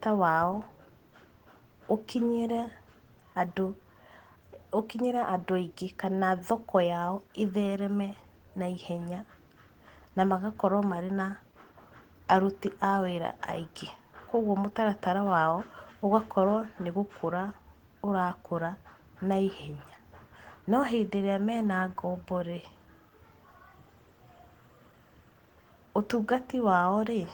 wao ũkinyĩre andũ ũkinyĩre andũ aingĩ kana thoko yao ĩthereme naihenya na magakorwo marĩ na aruti a wĩra aingĩ. Kuoguo mũtaratara wao ũgakowo nĩ gũkũra ũrakũra naihenya. No hĩndĩ ĩrĩa mena ngombo-rĩ ũtungati wao-rĩ